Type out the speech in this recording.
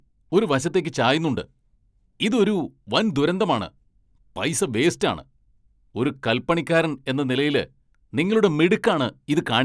ഒരു വശത്തേക്ക് ചായുന്നുണ്ട്, ഇത് ഒരു വൻ ദുരന്തമാണ്, പൈസ വേസ്റ്റ് ആണ്, ഒരു കല്പണിക്കാരൻ എന്ന നിലയില് നിങ്ങളുടെ മിടുക്ക് ആണ് ഇത്